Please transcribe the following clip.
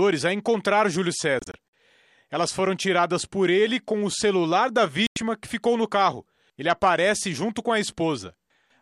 a encontrar Júlio César. Elas foram tiradas por ele com o celular da vítima que ficou no carro. Ele aparece junto com a esposa.